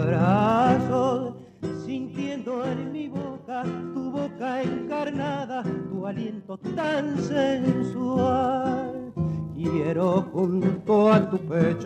brazos, sintiendo en mi boca tu boca encarnada, tu aliento tan sensual quiero junto a tu pecho,